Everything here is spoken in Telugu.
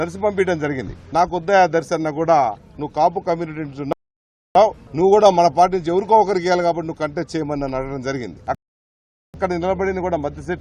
దర్శి పంపించడం జరిగింది నాకు వద్దా దర్శి అన్న కూడా నువ్వు కాపు కమ్యూనిటీ నుంచి ఉన్నావు నువ్వు కూడా మన పార్టీ నుంచి ఎవరికో ఒకరికి వెళ్ళాలి కాబట్టి నువ్వు కంటెస్ట్ చేయమని అడగడం జరిగింది అక్కడ నిలబడిన కూడా మధ్యశెట్టి